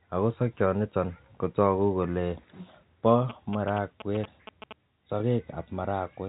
ago sokiot niton kotogu kole bo marakwek, sogek ab marakwek